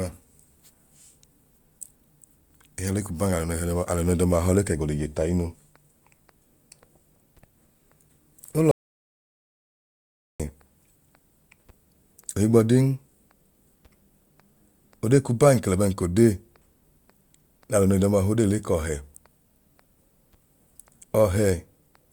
aa eke họ le ku banki alọ noo idọmaa họọ le kẹ go l'ije tainu. Olọhi ohigbọdin odee ku banki lẹ bẹẹ k'odee na alọ noo idọmaa h'odee le k'ọhẹ,